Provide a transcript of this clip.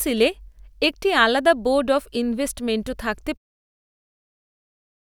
একটি আলাদা board of ইনভেস্টমেন্টও থাকতে পারে, বিনিয়োগের ক্ষেত্র